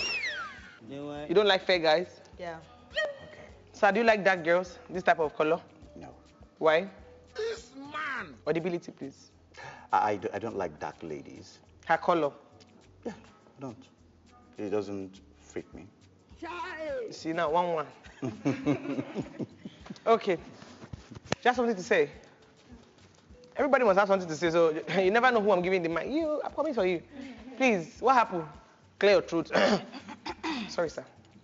You don't like fair guys? Yeah. Okay. So do you like dark girls? This type of color? Why? This man. Audibility, please. I, I, do, I don't like dark ladies. Her color. Yeah, I don't. It doesn't fit me. Child. See now, one one. okay. Just something to say. Everybody must have something to say, so you never know who I'm giving the mic. You, I'm coming for you. Please, what happened? Clear your truth. Sorry, sir.